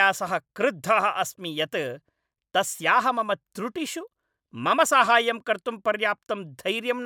सह क्रुद्धः अस्मि यत् तस्याः मम त्रुटिषु मम साहाय्यं कर्तुं पर्याप्तं धैर्यं